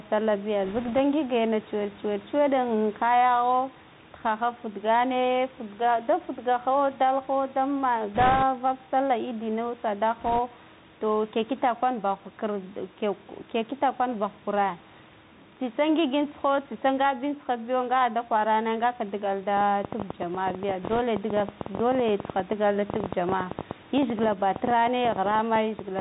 sallah biya zik de ngigana chuwed chuwed chuweɗ in kaya kho tikha khaf futgane futga da futgakho dalkho demen de vak sallah idino sada kho to ke kita kwan bakha ke kiti kwar bavh kure tsitsi ngik vintsgho tsitsa nga vintagho biyo ngaha da kwarana nga ka digavo da tik jama'a biya dole digats doletsi kha digal da tik jama'a yajgila baa tirane grigrama yajgila